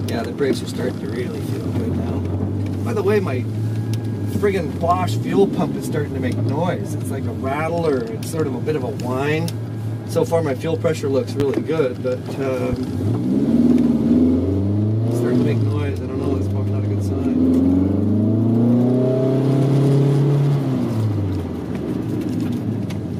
friggin' Bosch fuel pump is starting to make noise. It's like a rattler. it's sort of a bit of a whine. So far my fuel pressure looks really good, but um,